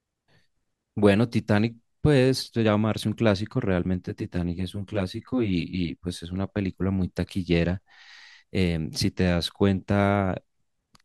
Bueno, Titanic puede llamarse un clásico, realmente Titanic es un clásico y, y, pues es una película muy taquillera. Em, si te das cuenta,